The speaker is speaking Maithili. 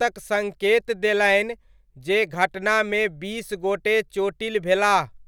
सङ्केत देलनि जे घटनामे बीस गोटे चोटिल भेलाह।